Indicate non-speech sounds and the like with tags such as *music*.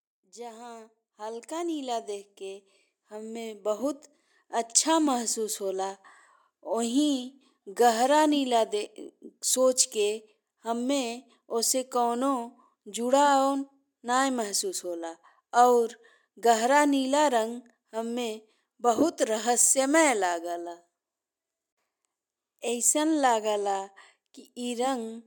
जहाँ हल्का नीला देख के हम्मे बहुत अच्छा महसूस होला ओही गहिरा निकल *hesitation* सोचि के हम्मे उससे कउनो जुड़ाव नाहीं महसूस होला और गहिरा नीला रंग हम्मे बहुत रहस्यमय लागेला। अइसन लागेला कि ए रंग